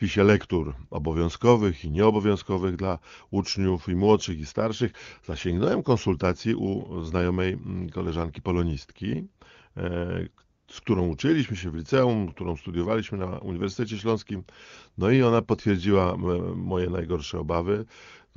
spisie lektur obowiązkowych i nieobowiązkowych dla uczniów i młodszych i starszych, zasięgnąłem konsultacji u znajomej mm, koleżanki polonistki, e, z którą uczyliśmy się w liceum, którą studiowaliśmy na Uniwersytecie Śląskim. No i ona potwierdziła moje najgorsze obawy, to